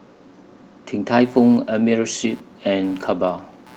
Din Tai Fung Amerisleep and Kappa